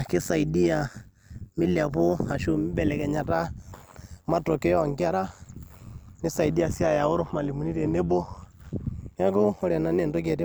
keisaidia meiliapu ashu meibelekenyata matokeo oonkera ,neisaidia sii ayau ormwalimuni tenebo ,neeku ore ena naa entoki